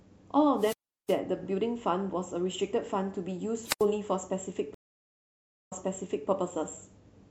all that the Building Fund was a restricted fund to be used only for specific purposes